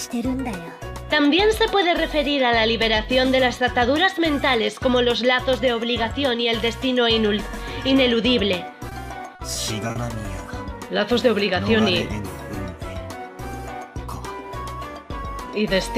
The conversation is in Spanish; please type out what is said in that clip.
してるんだよ。También se puede referir a la liberación de las ataduras mentales como los lazos de obligación y el destino ineludible. Lazos de obligación y... Y destino